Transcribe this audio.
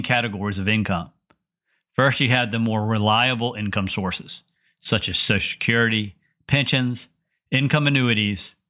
categories of income. First, you have the more reliable income sources, such as Social Security, pensions, income annuities,